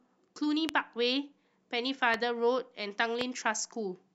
Cluny Park Way Pennefather Road and Tanglin Trust School